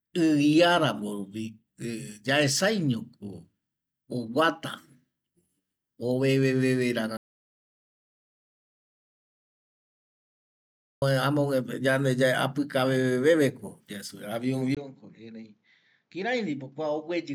i iarambo rupi yaesaiñoko oguata oveve rangaguako amoguepe yande yae apicaveveveko yae supe avionvionko erei kirai ndipo kua ogueyi